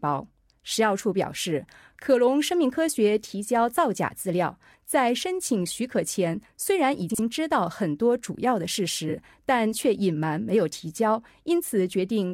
胞。食药处表示，可隆生命科学提交造假资料，在申请许可前，虽然已经知道很多主要的事实，但却隐瞒没有提交，因此决定